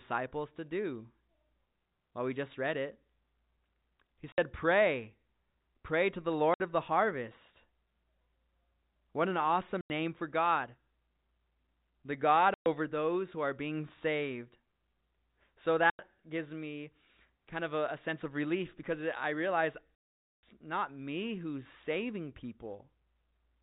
disciples to do? Well, we just read it. He said, Pray, pray to the Lord of the harvest. What an awesome name for God! The God over those who are being saved so that gives me kind of a, a sense of relief because I realize it's not me who's saving people.